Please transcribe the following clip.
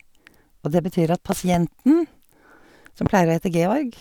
Og det betyr at pasienten, som pleier å hete Georg...